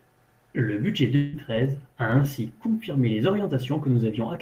Le budget deux treize a ainsi confirmé les orientations que nous avions